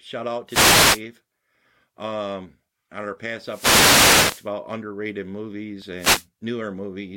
shout out to Dave. Um, on our past episode, we talked about underrated movies and newer movies,